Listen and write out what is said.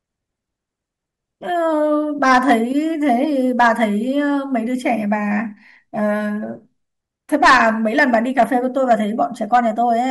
ờ, bà thấy thế thì bà thấy ờ, mấy đứa trẻ bà ờ, thế bà mấy lần bà đi cà phê với tôi bà thấy bọn trẻ con nhà tôi ấy